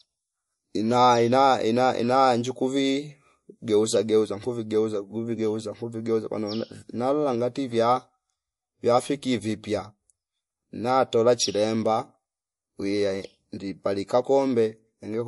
ina- ina- ina- inanjukuvi geuza nkuvi geuza guvi geuza kuvigeuza wanaona vnavo ngati vya vyafiki vipya na tola chilemba wiyae ndipali kakombe